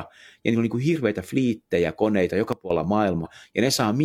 ja niillä on niin kuin hirveitä fliittejä, koneita joka puolella maailmaa ja ne saa